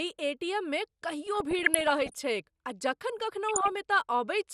एहि एटीएममे कहियो भीड़ नहि रहैत छैक आ जखन कखनहु हम एतय अबैत